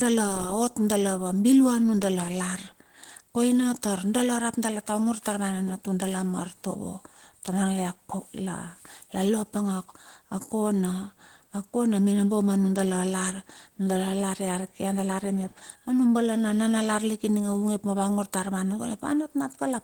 dala ot dala vabilua nundala lar. Koina tar dala rap dala ta ongor tar ava nanatu dala tar ma artovo tar naronge la lo apange a kona, akona minobo manu dala lar. Nundala lar ia arkia dala rei mep anuk bala na nanalar lik ininge ulik vavangor tar ava natnat ava natnat la